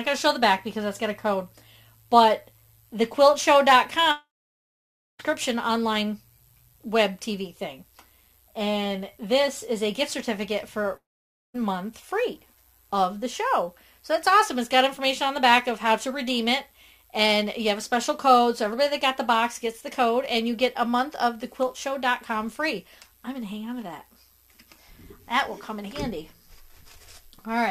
going to show the back because that's got a code. But thequiltshow.com subscription online web TV thing. And this is a gift certificate for month free of the show. So that's awesome. It's got information on the back of how to redeem it. And you have a special code. So everybody that got the box gets the code. And you get a month of thequiltshow.com free. I'm going to hang on to that. That will come in handy. All right.